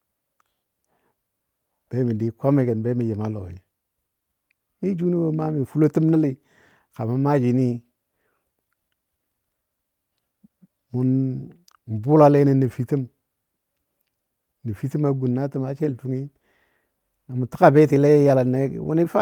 be mə dɨ kwami gən be mə yɨm a lɔi. Mi jʊni wo a maa mi fulotəm nəli kaman maaji ni mun bʊlale nən nəfitəm, nəfitəma gun na təma seli fəngyi mu təga betile jə yalənlegɔ wʊni fa